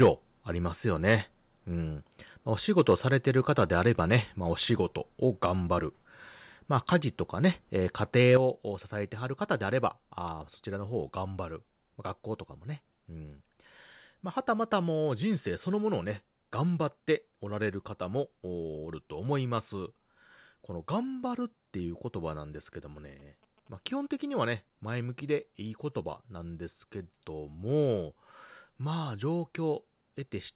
ろありますよね。うん。まあ、お仕事をされてる方であればね、まあお仕事を頑張る。まあ家事とかね、えー、家庭を支えてはる方であれば、あそちらの方を頑張る。まあ、学校とかもね。うん。まあはたまたもう人生そのものをね、頑張っておられる方もおると思います。この頑張るっていう言葉なんですけどもね、まあ基本的にはね、前向きでいい言葉なんですけども、まあ状況得てし